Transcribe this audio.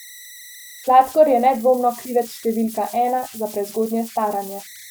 Sladkor je nedvomno krivec številka ena za prezgodnje staranje.